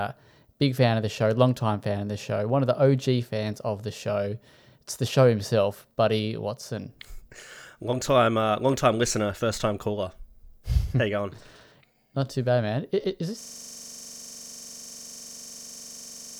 big fan of the show, long time fan of the show, one of the OG fans of the show. It's the show himself, Buddy Watson. Long time, uh, long time listener, first time caller. How you going? Not too bad, man. Is this Yes,